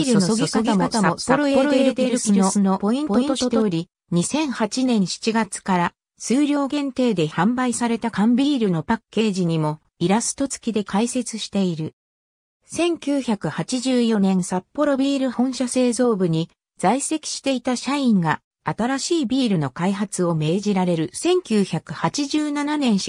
ールの注ぎ方も札幌エーデルピルスのポイントとしており、2008年7月から数量限定で販売された缶ビールのパッケージにもイラスト付きで解説している。1984年札幌ビール本社製造部に在籍していた社員が新しいビールの開発を命じられる1987年4